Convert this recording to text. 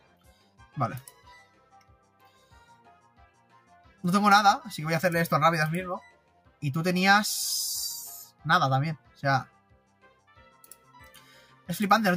Vale. No tengo nada, así que voy a hacerle esto a Rápidas mismo. Y tú tenías... Nada también, o sea... Es flipante.